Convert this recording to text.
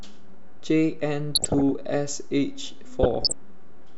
J N two S H four